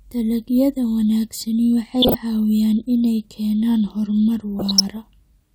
Dalagyada wanaagsani waxay caawiyaan inay keenaan horumar waara.